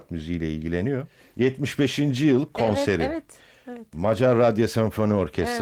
müziğiyle ilgileniyor. 75. yıl konseri. Evet, evet, evet. Macar Radyo Senfoni